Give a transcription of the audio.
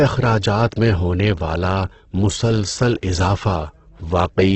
اخراجات میں ہونے والا مسلسل اضافہ واقعی